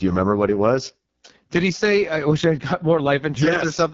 Do you remember what it was? Did he say, I wish I'd got more life insurance yes, or something?